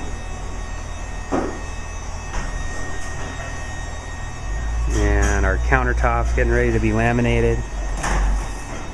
on our countertops getting ready to be laminated.